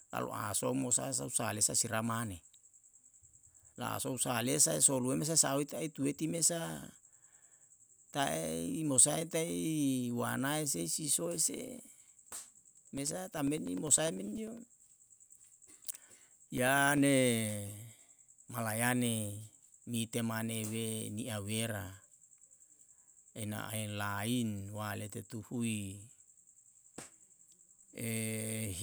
kaluason muason saresa siramane laaso saoresa soulome sousa souutuitumeta mosaetai wana sei si soese mesa tambendin musae yane malayane niti mane meawera malayane ena en lain walete tu hui